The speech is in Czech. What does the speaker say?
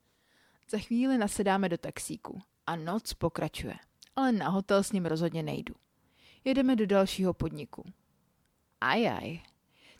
Za chvíli nasedáme do taxíku a noc pokračuje, ale na hotel s ním rozhodně nejdu. Jedeme do dalšího podniku, Ajaj.